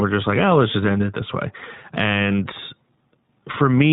we're just like oh let's just end it this way and for me